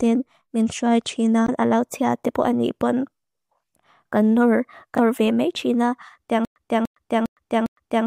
Min tsuay txina, alau tia te po ani pon kan nor. nor vea mei txina. Tiang eme